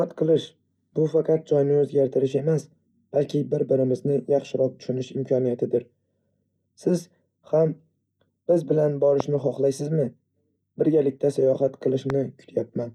qilish, bu faqat joyni o'zgartirish emas, balki bir-birimizni yaxshiroq tushunish imkoniyatidir. Siz ham biz bilan borishni xohlaysizmi? Birgalikda sayohat qilishni kutyapman.